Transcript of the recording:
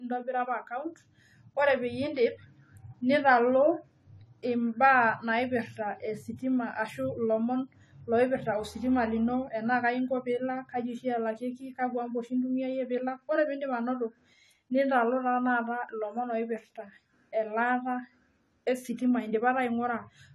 iata akount ore pindip ningoru mbaa naipirta ositima lomon loipirta ositima kakwa amba intumia alakie ore pindip ainoto